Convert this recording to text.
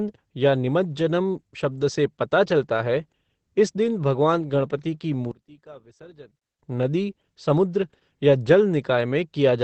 या 'निमज्जनम्' शब्द से पता चलता है, इस दिन भगवान गणपति की मूर्ति का विसर्जन नदी, समुद्र या जल निकाय में किया